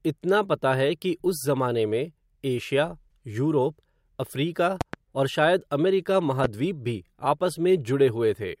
इतना पता है, कि उस ज़माने में, एशिया, यूरोप, अफ़्रीका, और शायद अमेरिका महाद्वीप भी, आपस में जुड़े हुए थे